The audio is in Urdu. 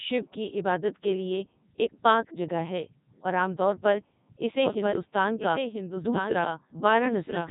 شیو کی عبادت کے لئے ایک پاک جگہ ہے اور عام طور پر اسے ہندوستان کا دوسرا وارانسی